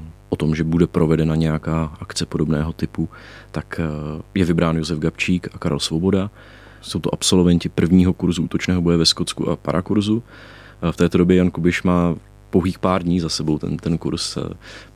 o tom, že bude provedena nějaká akce podobného typu, tak je vybrán Josef Gabčík a Karel Svoboda. Jsou to absolventi prvního kurzu útočného boje ve Skotsku a parakurzu. V této době Jan Kubiš má pouhých pár dní za sebou ten, ten kurz. Eh,